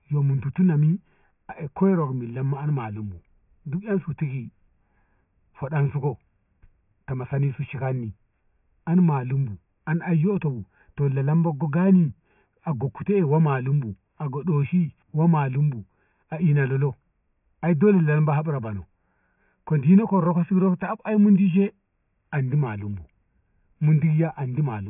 yomi duti nami koyarwa an millanmu ai malumu duk su kutiki hoɗan su go ta masanin su cikann ni an malu bu an an yoto bu to la lamba ko gani a ko kuti wa malu bu a ina lolo ai dole la lamba habri bano ko diko ko rokse ai mudishe handu malu bu mu diyya an di malu